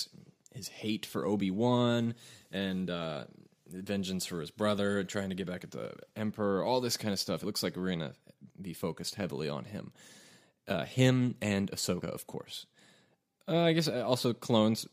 his hate for Obi Wan and uh, vengeance for his brother, trying to get back at the emperor, all this kind of stuff. looks like we're gonna be focused heavily on him, uh, him and Ahsoka, of course. Uh, I guess uh, also clones.